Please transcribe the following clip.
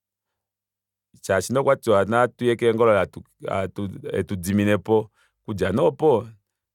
shaashi nee okwatiwa natuye keengolo etudiminepo okudja nee opo